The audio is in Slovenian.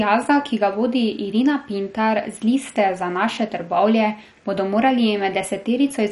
kviaza, ki ga vodi Irina Pintar z Liste za naše Trbovlje, bodo morali med deseterico